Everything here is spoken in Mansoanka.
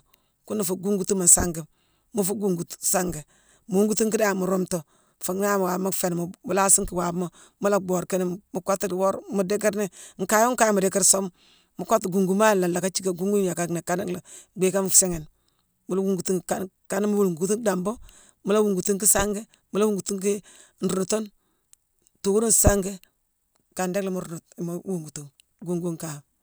ghuna fhéé guungutuma sangima, mu fuu guungutune sangi. Mu wongutunki dan, mu rumtu, fuu nhaahama waama fééni, mu laasi ki waama mu la bhoode kini. Mu kottu dhii wora-mu dickirni nkayo nkaye mu dickiir song, mu kottu guungu maala, nlacka jiické guungune yackack nnéé kana lac-bhiiké nsiighine. Mu la wongutune kane-kana mu la wuungutune dhambu, mu la wuungutuunki sangi, mu la wuungutunki nruundutune, tookune sangi, kane déck la mu ruundutu-mu-wuungutune, guungune kama.